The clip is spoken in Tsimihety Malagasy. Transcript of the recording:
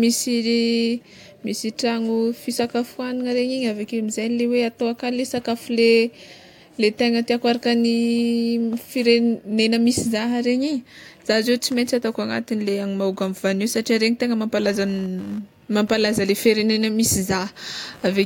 misy misy tragno fisakafoagnana regny igny aveke amizay le hoe atao nakagny le sakafo le tegna tiàko araka ny firenena misy zah regny igny, zah zao tsy maintsy ataoko agnatiny le hanimahogo amy voanio, satria regny tegna mampalaza mampalaza le firenena misy zah, aveke